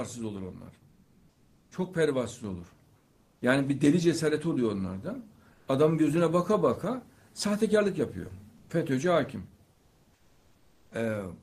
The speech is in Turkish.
arsız olur onlar. Çok pervasız olur. Yani bir deli cesareti oluyor onlarda. Adam gözüne baka baka sahtekarlık yapıyor. FETÖ'cü hakim. Ee,